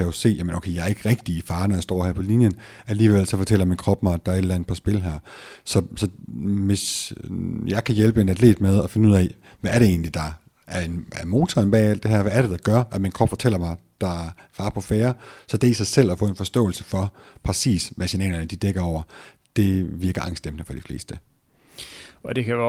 jo se, at okay, jeg er ikke rigtig i fare, når jeg står her på linjen. Alligevel så fortæller min krop mig, at der er et eller andet på spil her. Så, så hvis jeg kan hjælpe en atlet med at finde ud af, hvad er det egentlig, der er, en, er motoren bag alt det her? Hvad er det, der gør, at min krop fortæller mig, at der er far på færre? Så det i sig selv at få en forståelse for præcis, hvad signalerne de dækker over, det virker angstdæmpende for de fleste. Og det kan jo